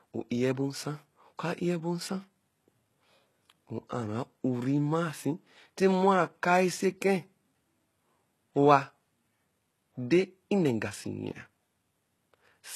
o-ei ebo nsa; ɔka e-i ebo nsa, ɔ-a ru a-u-ri mmasi. Tɛ mmu akai si eke, wɛ owa dɛ nnɛ ngasi yia,